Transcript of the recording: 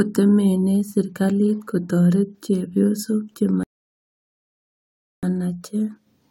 Kokotemenee sirikalit kotoret chepyosok che manachen .